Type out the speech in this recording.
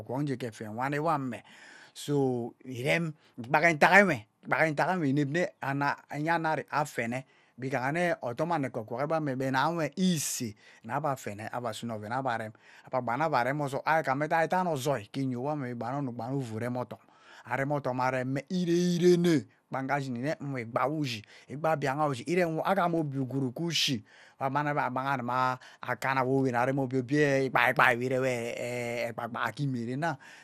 ekwo-kwo-ke efia nwani ewambe eah so irem, kpak-ke ntak nwe, kpake-ke ntat nnwee inep-nne ano eyano ari afene gwe-gaha ne odom ano ekwo-kwo be-nawe esea sea-abe afene avesune ovum-abe arem, abe-ghan ne avaireh ozoũm iyi-gham edai-dai ozoi-ke onye we-gban-ge arem odom, arem odum-we areme ireherene kpa-ge ashini nne-we kpa-wo ushi, ikpa gbianha ushe iremwo gham obie ugwuru-ke ushi i we aman kana awowan arem obie obie ikpai kpai we eeh kwaha-ke imieren.